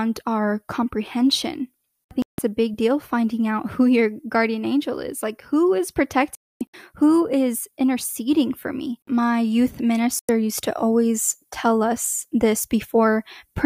our comprehension. I think it's a big deal finding out who your guardian angel is. Like, who is protecting me? Who is interceding for me? My youth minister used to always tell us this before